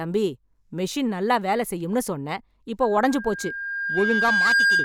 தம்பி, மெஷின் நல்ல வேல செய்யும்ன்னு சொன்ன, இப்போ ஒடஞ்சு போச்சு, ஒழுங்கா மாத்தி குடு.